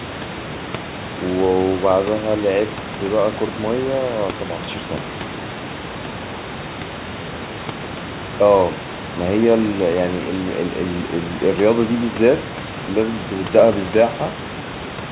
وبعدها لعبت بقى كرة مية 17 سنة اه ما هي ال يعني ال ال ال ال الرياضة دي بالذات لازم بتبدأها بسباحة